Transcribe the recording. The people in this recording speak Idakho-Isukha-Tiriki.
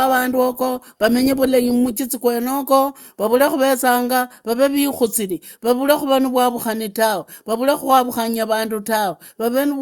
vandu yogo vamenye vulai momagizi gwenogo varule kuvezanga, varerikuzirii vavekuraa na vwavuriani tawe, rarule kuavuhanga vandu tawe, varee na